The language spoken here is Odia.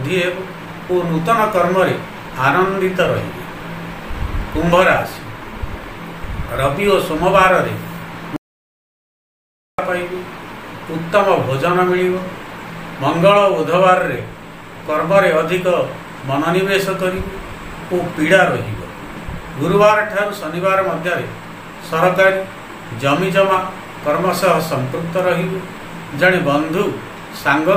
ବୃଦ୍ଧି ହେବ ଓ ନୂତନ କର୍ମରେ ଆନନ୍ଦିତ ରହିବେ କୁମ୍ଭ ରାଶି ରବି ଓ ସୋମବାରରେ ପାଇବେ ଉତ୍ତମ ଭୋଜନ ମିଳିବ ମଙ୍ଗଳ ବୁଧବାରରେ କର୍ମରେ ଅଧିକ ମନୋନିବେଶ କରିବ ଓ ପୀଡ଼ା ରହିବ ଗୁରୁବାର ଠାରୁ ଶନିବାର ମଧ୍ୟରେ ସରକାରୀ ଜମିଜମା କର୍ମ ସହ ସମ୍ପୃକ୍ତ ରହିବ ଜଣେ ବନ୍ଧୁ